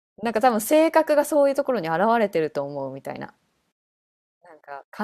なんか多分性格がそういうところに表れてると思うみたいな。なんか